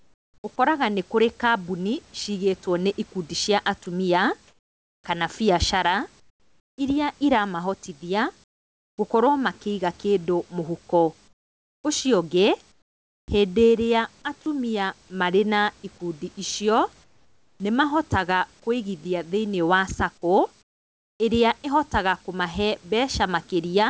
ũkoraga nĩ kũrĩ kambuni ciigĩtwo nĩ ikundi cia atumia kana biacara iria iramahotithia gũkorwo makĩiga kĩndũ mũhuko. Ũcio ũngĩ, hĩndĩ ĩrĩa atumia marĩ na ikundi icio, nĩ mahotaga kũigithia thĩinĩ wa Sacco ĩrĩa ĩhotaga kũmahe mbeca makĩria